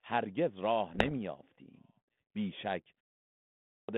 هرگز راه نمی آفتیم بیشک فرستادگان